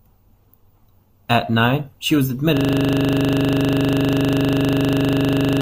At nine, she was admitted